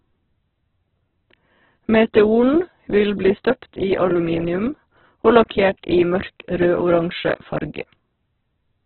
Meteoren vil bli støpt i aluminium og lakkert i mørk rød-oransje farge.